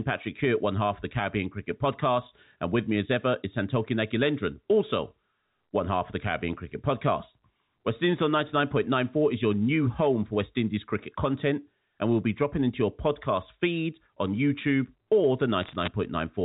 Patrick Hewitt, one half of the Caribbean Cricket Podcast, and with me as ever is Santoki Nagulendran, also one half of the Caribbean Cricket Podcast. West Indies on 99.94 is your new home for West Indies cricket content, and we'll be dropping into your podcast feed on YouTube or the 99.94